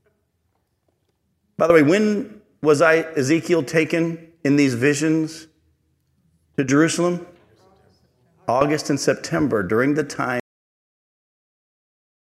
By the way, when was I, Ezekiel taken in these visions to Jerusalem? August and September, during the time